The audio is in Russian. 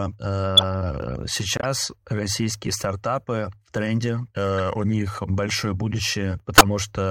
э, сейчас российские стартапы в тренде, э, у них большое будущее, потому что